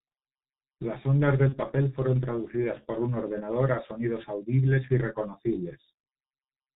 Las ondas del papel fueron traducidas por un ordenador a sonidos audibles y reconocibles.